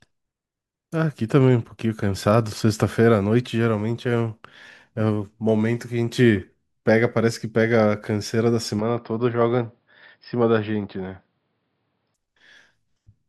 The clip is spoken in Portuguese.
Ah, aqui também um pouquinho cansado. Sexta-feira à noite geralmente é, um- é o momento que a gente pega, parece que pega a canseira da semana toda, e joga em cima da gente, né?